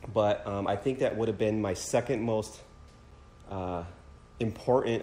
But um, I think that would have been my second most uh, important